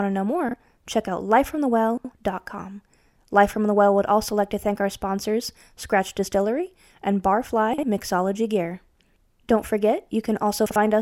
to know more, check out lifefromthewell.com. Life from the Well would also like to thank our sponsors, Scratch Distillery and Barfly Mixology Gear. Don't forget, you can also find us